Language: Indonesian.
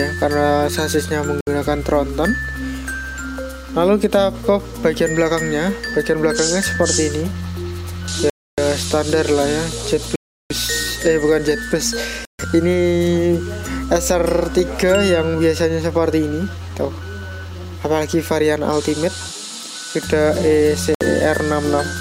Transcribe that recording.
ya karena sasisnya menggunakan tronton lalu kita ke bagian belakangnya bagian belakangnya seperti ini ya standar lah ya jetbus eh bukan jetbus ini SR3 yang biasanya seperti ini tuh apalagi varian ultimate sudah ECR66 eh,